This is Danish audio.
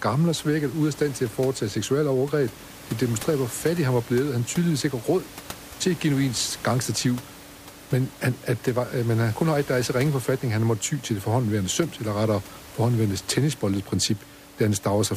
gammel og svækket ud af stand til at foretage seksuelle overgreb. Det demonstrerede, hvor fattig han var blevet, han tydeligvis ikke råd til et genuins gangstativ, men, han, at det var, øh, men han kun har et, der er så ringe forfatning, han måtte ty til det forhåndværende søms, eller rettere forhåndværende tennisboldets princip, da han stager sig